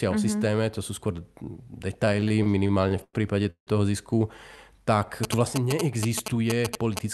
mm-hmm. o mhm. systéme, to sú skôr detaily, minimálne v prípade toho zisku, tak tu vlastne neexistuje politická